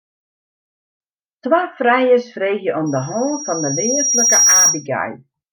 Twa frijers freegje om de hân fan de leaflike Abigail.